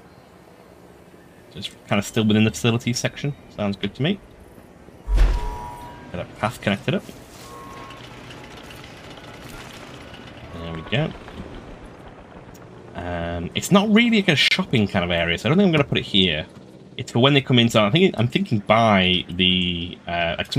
Just kind of still within the facilities section. Sounds good to me. Get a path connected up. There we go. Um, it's not really like a shopping kind of area, so I don't think I'm going to put it here. It's for when they come in, so I think I'm thinking by the, uh, like